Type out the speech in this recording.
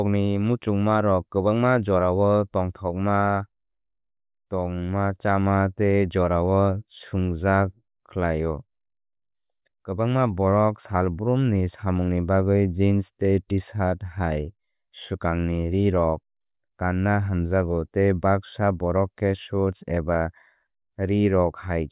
rokni muchungmarok kwbángma jorao tongthokma tongmachama tei jorao sungjak khlaio. Kwbangma borok salbrumni samungni bagwi jeans tei T shirt hai swkangni rírok kanna hamjago. Tei baksa borok khe soot eba rírok hai